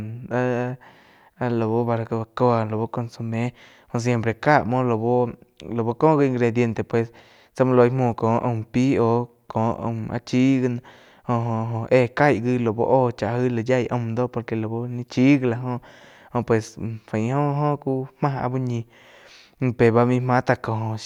áh-áh lau barbacoa lau consume jo siempre ká muo laú koh gi ingrediente zá muo lig muo kó aum pi au cóh áh aum áh chi gi jo-jo éh caig gi lau óh chá jai la yaí aum do por que chíí gi la joh jo pues baí joh máh áh úh ñih mjú pe bá main máh taco